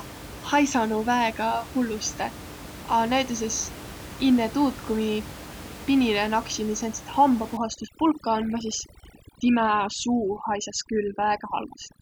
haisanuq väega hullustõ. A näütüses inne tuud, ku mi pinile naksimiq sääntsit hambapuhastuspulkõ andma, sis timä suu haisas' külh väega halvastõ.